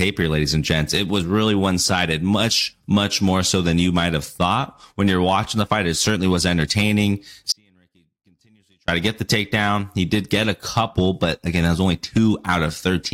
tape here, ladies and gents. It was really one sided, much, much more so than you might have thought when you're watching the fight. It certainly was entertaining try to get the takedown. He did get a couple, but again, that was only two out of 13